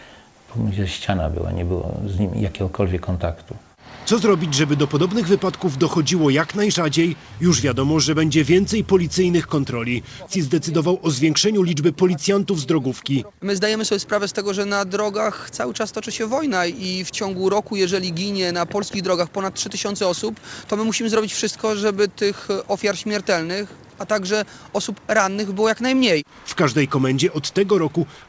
Bo ściana była, nie było z nim jakiegokolwiek kontaktu. Co zrobić, żeby do podobnych wypadków dochodziło jak najrzadziej? Już wiadomo, że będzie więcej policyjnych kontroli. policji zdecydował o zwiększeniu liczby policjantów z drogówki. My zdajemy sobie sprawę z tego, że na drogach cały czas toczy się wojna i w ciągu roku, jeżeli ginie na polskich drogach ponad 3000 osób, to my musimy zrobić wszystko, żeby tych ofiar śmiertelnych a także osób rannych było jak najmniej. W każdej komendzie od tego roku